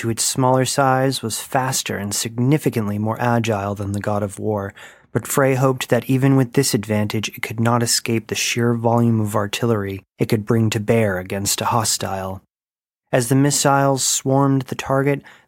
to its smaller size, was faster and significantly more agile than the God of War, but Frey hoped that even with this advantage it could not escape the sheer volume of artillery it could bring to bear against a hostile. As the missiles swarmed the target,